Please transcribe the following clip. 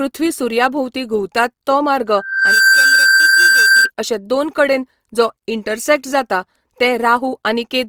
पृथ्वी सुर्या भोंवती घुंवतात तो मार्ग आनी चंद्र पृथ्वी भोंवती अशे दोन कडेन जो इंटरसॅक्ट जाता ते राहू आनी केतू.